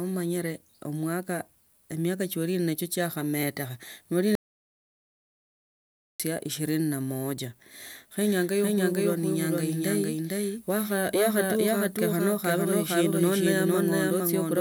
nomanyire omwaka emiaka choli nacho chikhametekha noli wakhatusia ishirini na moja khe inyanga ya khuibuliwa ne enyanga endayo yakha tukha kenyakhana ukhabekho shindu noli nende amang’ondo uchie ubukulekho